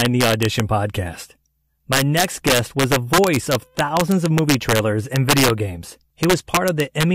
the Audition Podcast. My next guest was a voice of thousands of movie trailers and video games. He was part of the Emmy